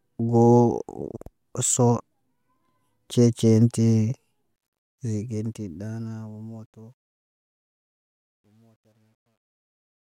Goo soo ce cen ti zegenti ɗaana wo moto wo moter ɲa kow